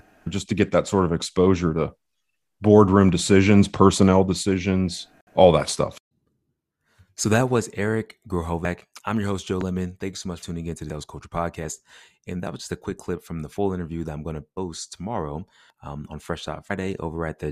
just to get that sort of exposure to boardroom decisions, personnel decisions, all that stuff. So that was Eric Grohovec. I'm your host, Joe Lemon. Thanks so much for tuning in to the Dallas Culture Podcast. And that was just a quick clip from the full interview that I'm going to post tomorrow um, on Fresh Out Friday over at the